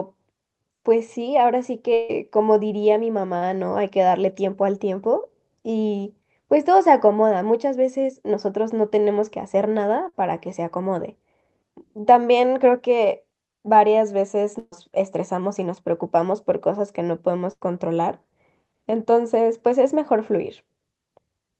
Pues sí, ahora sí que, como diría mi mamá, ¿no? Hay que darle tiempo al tiempo y pues todo se acomoda. Muchas veces nosotros no tenemos que hacer nada para que se acomode. También creo que varias veces nos estresamos y nos preocupamos por cosas que no podemos controlar. Entonces, pues es mejor fluir.